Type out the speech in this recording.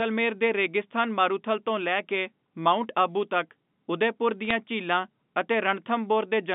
ਜੈਸਲਮੇਰ ਦੇ ਰੇਗਿਸਤਾਨ ਮਾਰੂਥਲ ਤੋਂ ਲੈ ਕੇ ਮਾਊਂਟ ਆਬੂ ਤੱਕ, ਉਦੈਪੁਰ ਦੀਆਂ ਝੀਲਾਂ ਅਤੇ ਰਣਥੰਭੌਰ ਦੇ